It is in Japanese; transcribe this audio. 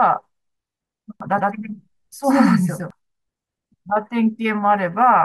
ば、ラテン、そうなんですよ。ラテン系もあれば、